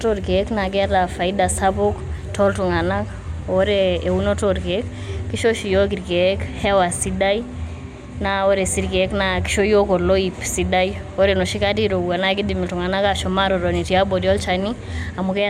oorkiek naa keeta faida sapuk toltunganak .ore eunore oorkiek kisho oshi yiook irkieek hewa sidai. naa ore irkiek kisho yiok oloip sidai .ore enoshi kata irowua naa kindim iltunganak ashom atotoni tiabori olchani amu